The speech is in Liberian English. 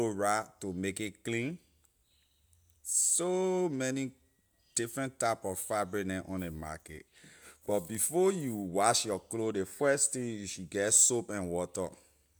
chloride to make it clean so many different type of fabric neh on ley market but before you wash your clothes ley first thing you should get soap and water